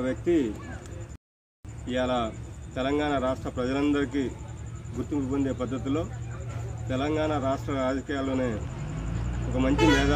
వ్యక్తి ఇవాళ తెలంగాణ రాష్ట్ర ప్రజలందరికీ గుర్తింపు పొందే పద్ధతిలో తెలంగాణ రాష్ట్ర రాజకీయాల్లోనే ఒక మంచి